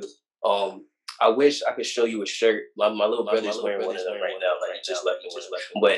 Um, I wish I could show you a shirt. My, my little brother's wearing one of them right now. Like he just left me one. But